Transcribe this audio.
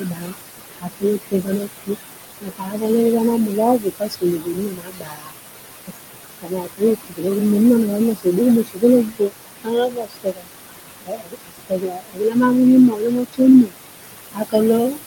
mabaal kaar olo aten pana nakoor kaar olo aru pana nanologh cus ologhi onuna habaal cus ana teny okpoki oseghe obelore awony onuroa obelolo otuorrurua kaar aar olo awony